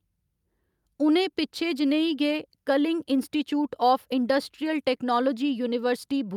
उ'नें पिच्छें जनेही गै Kalinga institute of industrial technology university,